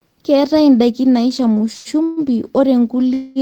keetae ndaiki naishamu shumbi ore nkulie